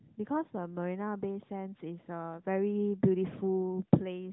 because the Marina Bay Sands is a very beautiful place